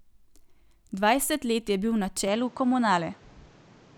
Dvajset let je bil na čelu Komunale.